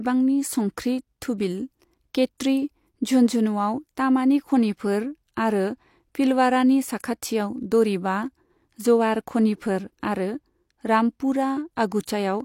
बिबांनि संख्रि थुबिल, केट्रि, झुन्झुनुआव तामानि खनिफोर आरो भिलवाड़ानि साखाथियाव दरिबा, जवार खनिफोर आरो रामपुरा अगुचायाव